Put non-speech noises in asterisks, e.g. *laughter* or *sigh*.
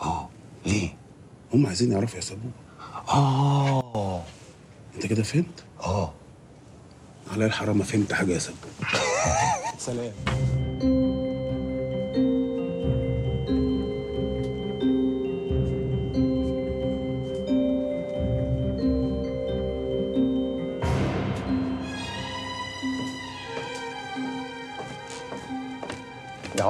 اه ليه هم عايزين يعرفوا يا سبوبه اه انت كده فهمت اه على الحرام ما فهمت حاجه يا سبوبه *laughs* سلام